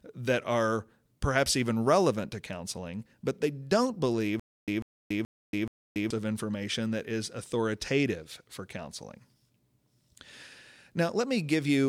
that are perhaps even relevant to counseling, but they don't believe of information that is authoritative for counseling. Now, let me give you